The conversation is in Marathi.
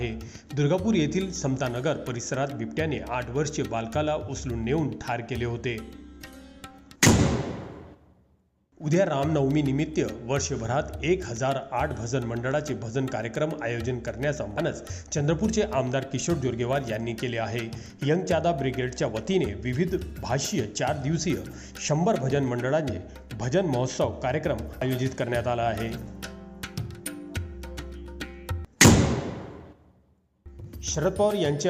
दुर्गापूर येथील समतानगर परिसरात बिबट्याने आठ वर्षीय बालकाला उचलून नेऊन ठार केले होते उद्या निमित्त वर्षभरात एक हजार आठ भजन मंडळाचे भजन कार्यक्रम आयोजन करण्याचा मानस चंद्रपूरचे आमदार किशोर जोरगेवार यांनी केले आहे यंग चादा ब्रिगेडच्या वतीने विविध भाषीय चार दिवसीय शंभर भजन मंडळांचे भजन महोत्सव कार्यक्रम आयोजित करण्यात आला आहे शरद पवार यांच्या